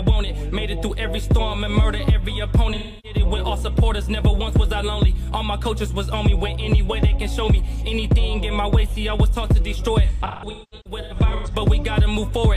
wanted. Made it through every storm and murdered every opponent. it with all supporters, never once was I lonely. All my coaches was on me with any way they can show me. Anything in my way, see, I was taught to destroy it. I know we dealing with a virus, but we gotta move forward.